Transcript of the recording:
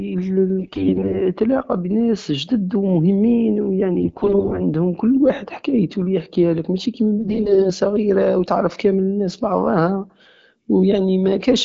لكي اتلاقى بناس جدد ومهميم يعني ويكون عندو كل واحد حكايتو لي يحكيهالك ماشي كيما مدينة صغير وتعرف كامل الناس بعضاها ويعني مكاش